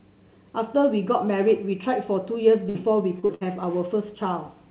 after we got married we tried for two years before we could have our first child